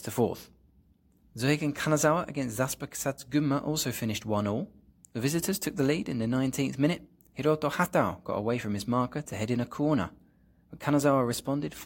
to fourth. Zweigen Kanazawa against Thespa Gunma also finished 1 all. The visitors took the lead in the 19th minute. Hiroto Hatao got away from his marker to head in a corner. But Kanazawa responded